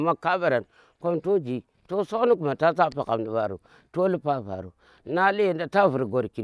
ma kambaran to song nu guma toh sa paghendi ɓaro to lipa varo nang lendan ta vur gwarkir